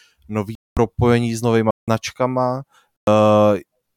nový propojení s novýma značkama eh,